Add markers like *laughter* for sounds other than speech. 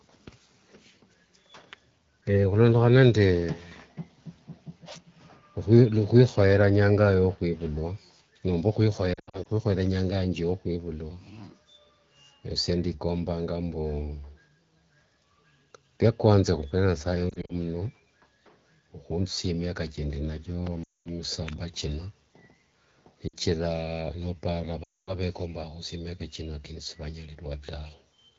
*hesitation* *noise* khulondekhana nde *hesitation* okhwihoera inyanga yao yo khwivulwa, nomba *hesitation* khwihoera inyanga yange yokhwivulwa. Esie ndikombanga mbu khupira nasaye orio mno khuthusia miaka kindinathio makhumi saba thino shichira, nopara vekombanga khusia miaka kino sivanyalirua tawe.